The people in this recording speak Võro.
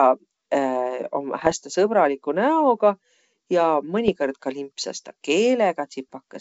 om häste sõbraligu näogaq ja mõnikõrd ka limpsas tä keelegaq tsipakõsõ